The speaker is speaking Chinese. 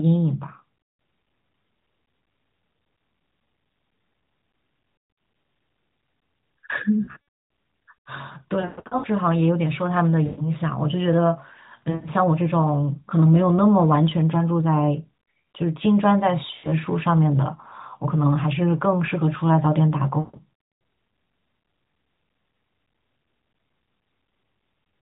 阴影吧。对，我当时好像也有点受他们的影响，我就觉得，嗯，像我这种可能没有那么完全专注在，就是精专在学术上面的，我可能还是更适合出来早点打工。